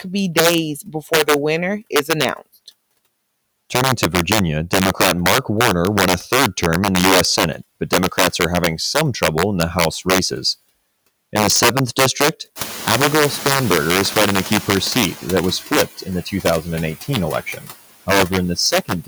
could be days before the winner is announced. Turning to Virginia, Democrat Mark Warner won a third term in the U.S. Senate, but Democrats are having some trouble in the House races. In the 7th District, Abigail Spanberger is fighting to keep her seat that was flipped in the 2018 election. However, in the 2nd